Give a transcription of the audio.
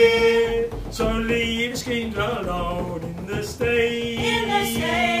So leave schemes alone in the state. In the state.